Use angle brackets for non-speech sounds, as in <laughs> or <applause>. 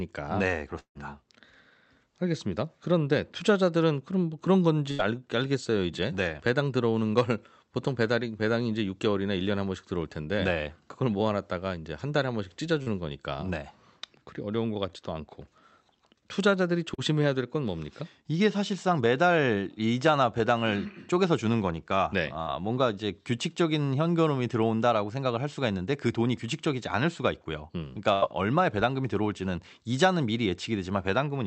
하니까. 네, 그렇습니다. 음. 알겠습니다. 그런데 투자자들은 그럼 뭐 그런 건지 알, 겠어요 이제 네. 배당 들어오는 걸 <laughs> 보통 배달이 배당이 이제 6개월이나 1년에 한 번씩 들어올 텐데 네. 그걸 모아놨다가 이제 한 달에 한 번씩 찢어주는 거니까 네. 그리 어려운 것 같지도 않고 투자자들이 조심해야 될 건 뭡니까? 이게 사실상 매달 이자나 배당을 쪼개서 주는 거니까 네. 아, 뭔가 이제 규칙적인 현금이 들어온다라고 생각을 할 수가 있는데 그 돈이 규칙적이지 않을 수가 있고요. 음. 그러니까 얼마의 배당금이 들어올지는 이자는 미리 예측이 되지만 배당금은